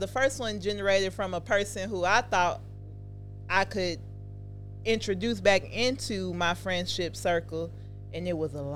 the first one generated from a person who I thought I could introduce back into my friendship circle, and it was a